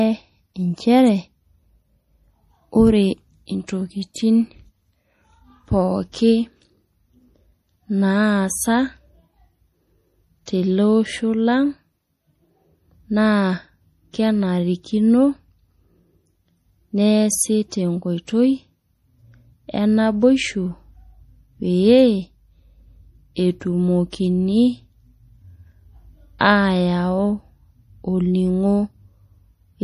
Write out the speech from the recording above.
nchere ore ntokitin pookin naasa tele Osho lang. naa kenarikino neesie te nkoitoi e naboisho pee etumokini ayau olningo.